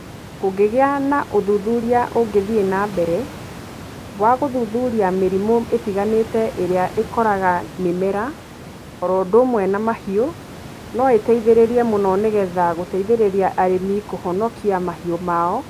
kũngĩgĩa na ũthuthuria ũngĩthiĩ nambere wa gũthuthuria mĩrimũ ĩtiganĩte ĩrĩa ĩkoraga mĩmera oro ũndũ ũmwe na mahiũ, no ĩteithĩrĩrie mũno nĩgetha gũteithĩrĩria arĩmi kũhonokia mahiũ mao